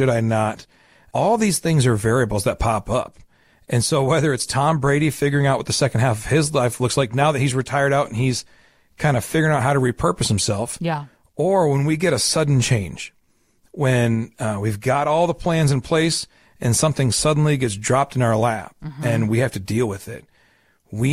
I not? All these things are variables that pop up. And so whether it's Tom Brady figuring out what the second half of his life looks like now that he's retired out and he's kind of figuring out how to repurpose himself. Yeah. Or when we get a sudden change, when uh, we've got all the plans in place and something suddenly gets dropped in our lap mm-hmm. and we have to deal with it we